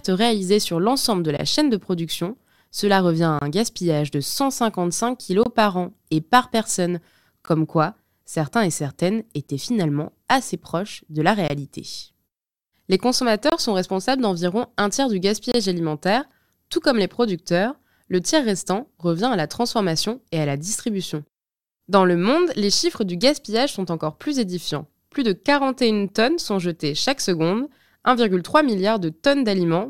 réalisées sur l'ensemble de la chaîne de production, cela revient à un gaspillage de 155 kilos par an et par personne, comme quoi certains et certaines étaient finalement assez proches de la réalité. Les consommateurs sont responsables d'environ un tiers du gaspillage alimentaire, tout comme les producteurs, le tiers restant revient à la transformation et à la distribution. Dans le monde, les chiffres du gaspillage sont encore plus édifiants. Plus de 41 tonnes sont jetées chaque seconde, 1,3 milliard de tonnes d'aliments